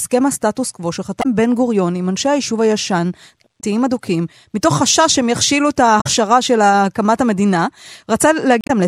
הסכם הסטטוס קוו שחתם בן גוריון עם אנשי היישוב הישן דתיים אדוקים, מתוך חשש שהם יכשילו את ההכשרה של הקמת המדינה, רצה להגיע איתם